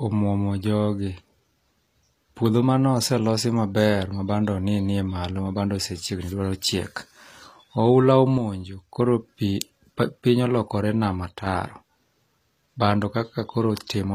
omwomo jogi puodho manoselosi maber ma bando ne nie malo ma bando chiegni dwa chiek oula omonjo. Koro piny olokore nama taro bando kaka koro tim